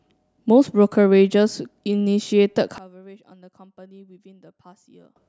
most brokerages initiated coverage on the company within the past year